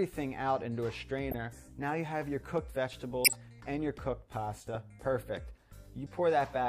everything out into a strainer, now you have your cooked vegetables and your cooked pasta perfect. You pour that back